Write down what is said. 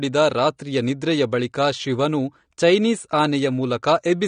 ಕೂಡಿದ ರಾತ್ರಿಯ ನಿದ್ರೆಯ ಬಳಿಕ ಶಿವನು ಚೈನೀಸ್ ಆನೆಯ ಮೂಲಕ